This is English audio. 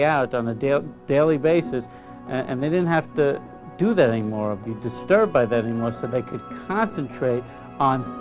out on a da daily basis. And, and they didn't have to do that anymore or be disturbed by that anymore so they could concentrate on